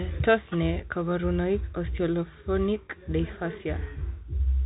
Tos nee koborunoikab Osteoglophonic dysplasia?